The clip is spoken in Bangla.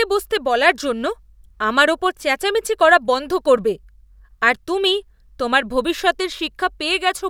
বসতে বলার জন্য আমার ওপর চেঁচামেচি করা বন্ধ করবে আর তুমি তোমার ভবিষ্যতের শিক্ষা পেয়ে গেছো